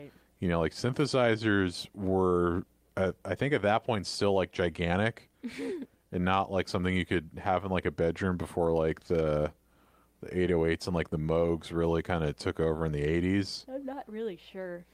You know, like synthesizers were, I think at that point, still like gigantic and not like something you could have in like a bedroom before like the. The 808s and like the Moogs really kind of took over in the 80s. I'm not really sure.